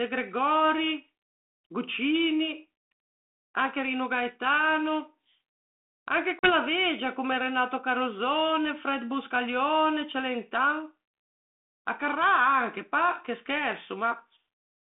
De Gregori, Guccini, anche Rino Gaetano, anche quella vegia comme Renato Carosone, Fred Buscaglione, Celentan. A Carrà anche, pâ che scherso, ma